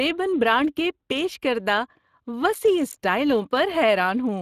Ray-Ban brand کے پیش کردہ وسیع اسٹائلوں پر حیران ہوں۔